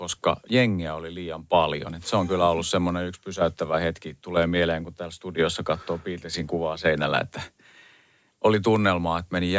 koska jengiä oli liian paljon. Et se on kyllä ollut semmoinen yksi pysäyttävä hetki, tulee mieleen, kun täällä studiossa katsoo Beatlesin kuvaa seinällä, että oli tunnelmaa, että meni